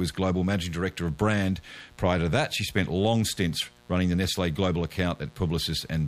was global managing director of brand. Prior to that, she spent long stints running the Nestle global account at Publicis and